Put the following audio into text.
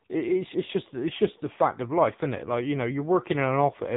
It's it's just it's just the fact of life, isn't it? Like you know, you're working in an office,